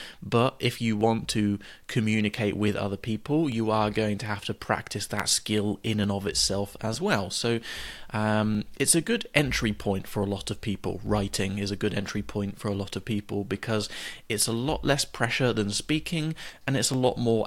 but if you want to communicate with other people, you are going to have to practice that skill in and of itself as well. So um, it's a good entry point for a lot of people. Writing is a good entry point for a lot of people because it's a lot less pressure than speaking and it's a lot more